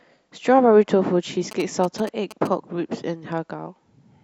strawberry tofu cheesecake salted egg pork ribs and Har Kow